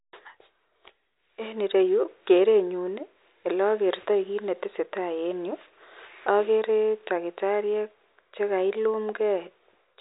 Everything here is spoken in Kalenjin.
En ireyu kerenyun elakertoi kit netesetai en Yu agere takitariek chekaikum gei